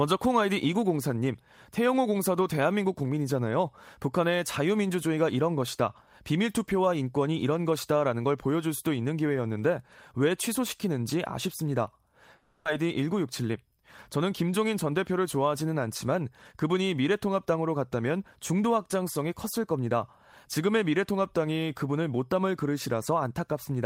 먼저 콩 아이디 2904님, 태영호 공사도 대한민국 국민이잖아요. 북한의 자유민주주의가 이런 것이다. 비밀투표와 인권이 이런 것이다. 라는 걸 보여줄 수도 있는 기회였는데, 왜 취소시키는지 아쉽습니다. 아이디 1967님, 저는 김종인 전 대표를 좋아하지는 않지만 그분이 미래통합당으로 갔다면 중도 확장성이 컸을 겁니다. 지금의 미래통합당이 그분을 못 담을 그릇이라서 안타깝습니다.